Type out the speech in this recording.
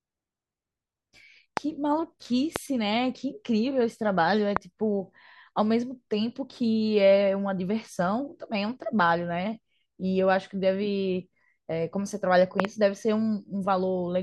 Que maluquice, né? Que incrível esse trabalho. É tipo, ao mesmo tempo que é uma diversão, também é um trabalho, né? E eu acho que deve, é, como você trabalha com isso, deve ser um, um valor